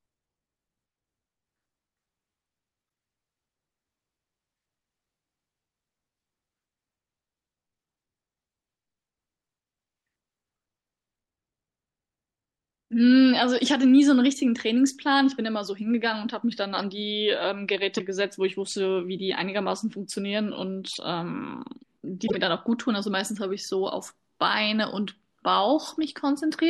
Hm, Also ich hatte nie so einen richtigen Trainingsplan. Ich bin immer so hingegangen und habe mich dann an die ähm, Geräte gesetzt, wo ich wusste, wie die einigermaßen funktionieren und ähm, die mir dann auch gut tun. Also meistens habe ich so auf Beine und Bauch mich konzentriert.